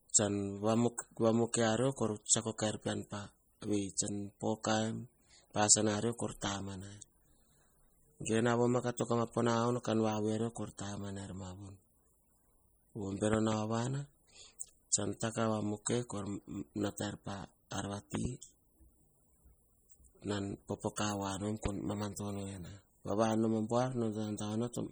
Tsan vamoke arior, tsiako kaim peor ge poka em pah asina rior kor tamana naer ma vone bero nauova. Tsan kah vamoke nataer pa arvati nan popoka voanom koh nata ena vav